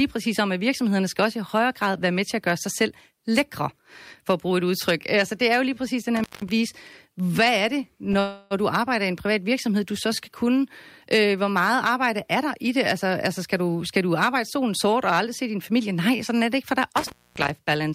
præcis om, at virksomhederne skal også i højere grad være med til at gøre sig selv lækre, for at bruge et udtryk. Altså, det er jo lige præcis den vise, hvad er det, når du arbejder i en privat virksomhed, du så skal kunne? Øh, hvor meget arbejde er der i det? Altså, altså skal, du, skal du arbejde solen sort og aldrig se din familie? Nej, sådan er det ikke, for der er work-life balance.